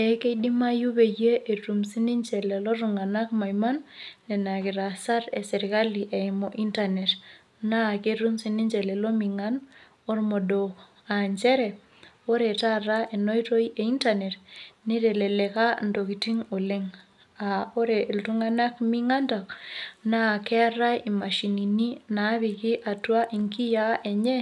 Ee kidimayu peyie etum sininche lelo tung'anak maiman nena kitaasat e sirkali eimuu internet naa ketum sininche lelo ming'an ormodook aa nchere ore taata ena oitoi e internet niteleleka ntokitin oleng'aa ore illtung'anak ming'an keeta ninche imashinini naapiki atua nkiyiaa enye